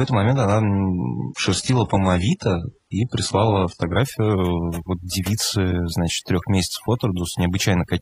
момент она шерстила по Мавито и прислала фотографию э, вот девицы, значит, трех месяцев от роду с необычайно